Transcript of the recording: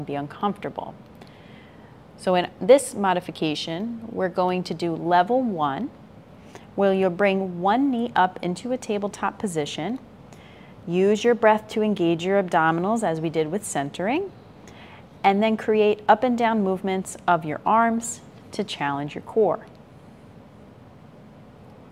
be uncomfortable. So in this modification, we're going to do level one, where you'll bring one knee up into a tabletop position. Use your breath to engage your abdominals as we did with centering. And then create up and down movements of your arms to challenge your core.